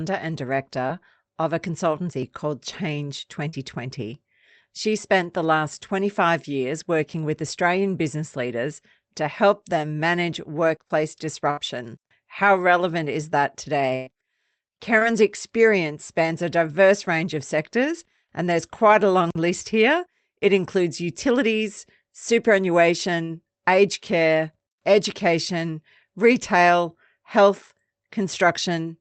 and director of a consultancy called Change 2020. She spent the last 25 years working with Australian business leaders to help them manage workplace disruption. How relevant is that today? Kerryn's experience spans a diverse range of sectors, and there's quite a long list here. It includes utilities, superannuation, aged care, education, retail, health, construction,